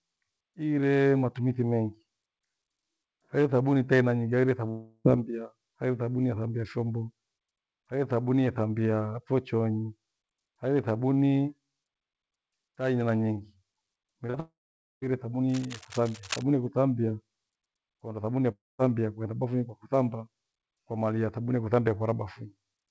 highire matumithi mengi. Haghire thabuni ta aina nyingi, haghire sabuni kuthambia, hayo thabuni yathambia shombo. Haghire thabuni yethambiaa pho chooni, haghire thabuni ta aina nyingi. Mira haghire thabunii ye kuthambia. Thabuni yekuthambia kuondoa sabuni yapho kusambia kwenda bafuni kwa kuthamba fomalia thabuni thabuni yakuthambia kora bafuni.